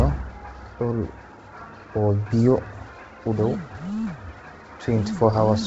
dhul oo biya udhow twenty four hours